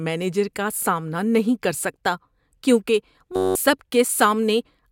manager کا سامنا نہیں کر سکتا کیونکہ سب کے سامنے